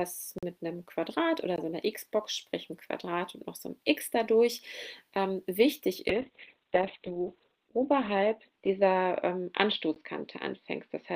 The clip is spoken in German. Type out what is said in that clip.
das mit einem Quadrat oder so einer X-Box, sprich einem Quadrat und noch so einem X dadurch. Ähm, wichtig ist, dass du oberhalb dieser ähm, Anstoßkante anfängst. Das heißt,